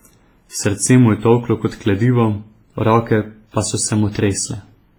Srce mu je tolklo kot kladivo, roke pa so se mu tresle.